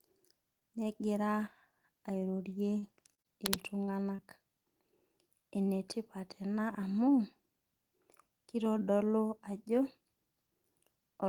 negira airorie iltunganak. Enetipat ena amu, kitodolu ajo